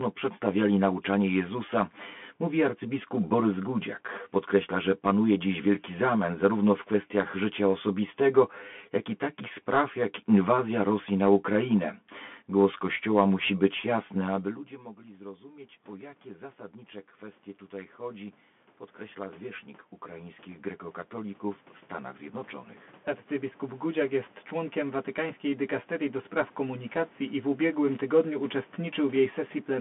przedstawiali nauczanie Jezusa, mówi arcybiskup Borys Gudziak. Podkreśla, że panuje dziś wielki zamęt zarówno w kwestiach życia osobistego, jak i takich spraw jak inwazja Rosji na Ukrainę. Głos Kościoła musi być jasny, aby ludzie mogli zrozumieć, o jakie zasadnicze kwestie tutaj chodzi, podkreśla zwierzchnik ukraińskich grekokatolików w Stanach Zjednoczonych. Arcybiskup Gudziak jest członkiem Watykańskiej Dykasterii do Spraw Komunikacji i w ubiegłym tygodniu uczestniczył w jej sesji